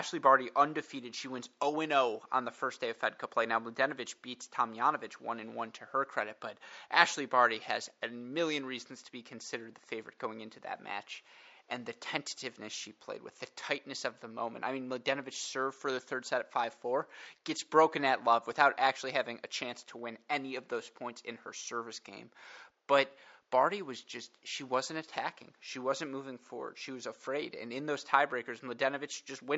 Ashleigh Barty, undefeated, she wins 0-0 on the first day of Fed Cup play. Now Mladenovic beats Tomljanovic one and one to her credit, but Ashleigh Barty has a million reasons to be considered the favorite going into that match and the tentativeness she played with, the tightness of the moment. I mean, Mladenovic served for the third set at 5 4, gets broken at love without actually having a chance to win any of those points in her service game. But Barty was just, she wasn't attacking. She wasn't moving forward. She was afraid. And in those tiebreakers, Mladenovic just went